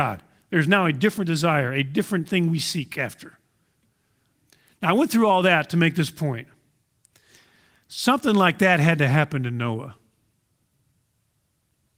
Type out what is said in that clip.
God. There's now a different desire, a different thing we seek after. Now, I went through all that to make this point. Something like that had to happen to Noah.